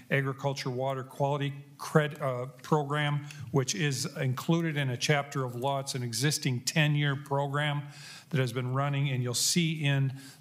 agriculture water quality cred, uh, program which is included in a chapter of law it's an existing 10-year program that has been running and you'll see in